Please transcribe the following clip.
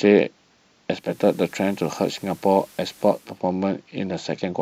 expected the trend to hurt Singapore's export performance in the second